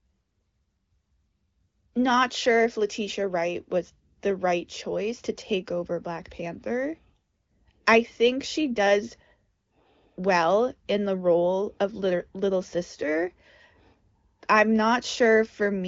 not sure if Letitia Wright was the right choice to take over Black Panther. I think she does well in the role of little sister I'm not sure for